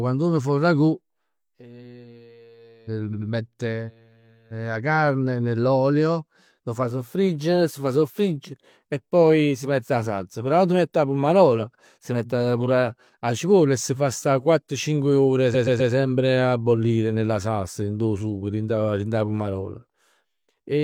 Quann uno fa 'o ragù mette 'a carne nell'olio, lo fa soffriggere, si fa soffriggere e poi si mett 'a salza. Pò 'na vot ca miett 'a pummarol, s' mett pur 'a cipoll e si fa sta quatt, cinque ore sempre a bollire nella salsa, dint 'o sugo, dint dint 'a pummarol.